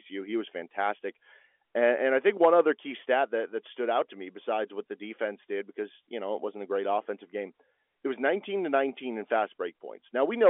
TCU. He was fantastic. And, and I think one other key stat that, that stood out to me, besides what the defense did, because, you know, it wasn't a great offensive game, it was 19 to 19 in fast break points. Now, we know